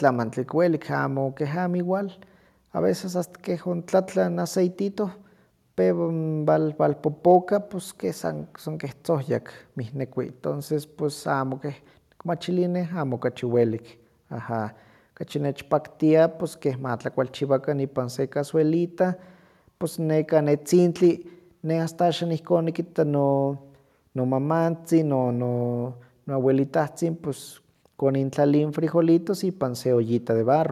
tlamantli ik welik, keh amo igual, a veces asta keh ontlatla n aceitito pewa n walpopokah pus keh san san keh tzohyak mihnekui, tonces amo keh nikmachili neh amo okachi welik, aha. Okachi nechpaktia pus keh ma tlakualchiwakan ipan se cazuelita, pus nekan etzintli neh asta axan ihkon nikitta no- nomanatzin, no- no- noawelitahrzin pus konintlali n frijolitos ipan se ollita de barro,